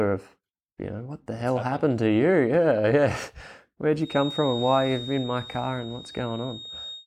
of you know what the hell happened to you? Yeah, yeah. Where'd you come from and why are you in my car and what's going on?